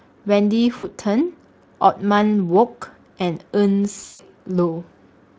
Wendy Hutton Othman Wok and Eng Siak Loy